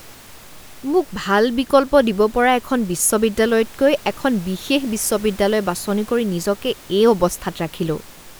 মোক ভাল বিকল্প দিব পৰা এখন বিশ্ববিদ্যালয়তকৈ এখন বিশেষ বিশ্ববিদ্যালয় বাছনি কৰি নিজকে এই অৱস্থাত ৰাখিলোঁ।